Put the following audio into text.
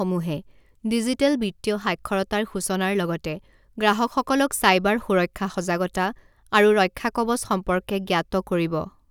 digital বিত্তীয় সাক্ষৰতাৰ সূচনাৰ লগতে গ্ৰাহকসকলক চাইবাৰ সুৰক্ষা সজাগতা আৰু ৰক্ষাকৱচ সম্পৰ্কে জ্ঞাত কৰিব